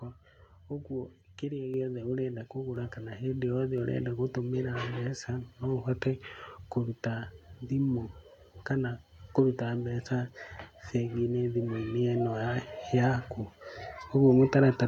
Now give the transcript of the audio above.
Ũguo kĩrĩa gĩothe ũrenda kũgũra kana hĩndĩ o yothe ũrenda gũtũmĩra mbeca no ũhote kũruta thimu kana kũruta mbeca bengi-inĩ thimũ-inĩ ĩno yaku, ũguo mũtaratara